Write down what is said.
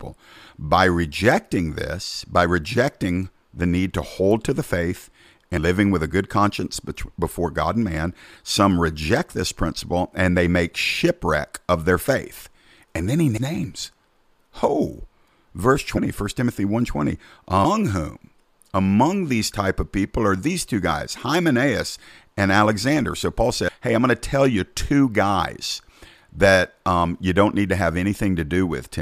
By rejecting this, by rejecting the need to hold to the faith and living with a good conscience before God and man, some reject this principle and they make shipwreck of their faith. And then he names names. Ho! Oh, verse 20, 1 Timothy 1.20, among whom, among these type of people are these two guys, Hymenaeus and Alexander. So Paul says, hey, I'm going to tell you two guys that um, you don't need to have anything to do with,